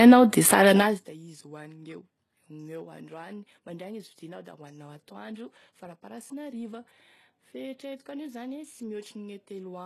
anao da e sara an'azy da izy hoanigny eo amign' eo androany mandraigny izy vidinao da hoaninao atoandro farafarasiny hariva, fieritreretako an'io zany sy mihoatry gne telo